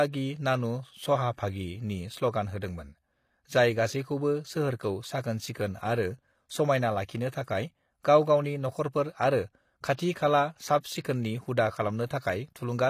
गागी नानु सहाभागी' नि स्लगान होदोंमोन, जाय गासैखौबो सोहोरखौ साखोन सिखोन आरो समायना लाखिनो थाखाय गाव गावनि नखरफोर आरो खाथि खाला साबसिखोननि हुदा खालामनो थाखाय थुलुंगा